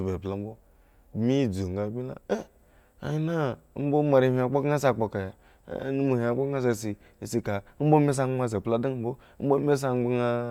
ba emble mbo bmi dzungabmi le eh ayina mbo moarehwin za kpo ka nha sa kpo kahe anum hi akpo ka nha sisi ka mbo a me si ngban sa mble si dinhambo mbo ame si angban